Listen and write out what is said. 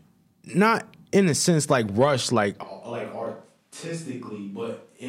not in a sense like rush like like artistically, but in